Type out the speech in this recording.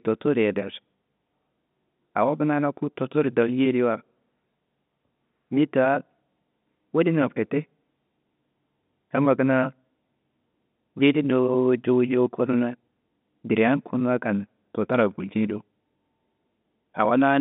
ndottori dawusu. Awo kina loku ndottori dawuci yediwa, ni ta wunimia fette yamma kina jedi dowo jowu jowu koduna ndireya kodu angan ndottorraro gulcei dowo, awo la